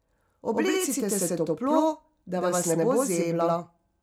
Oblecite se toplo, da vas ne bo zeblo.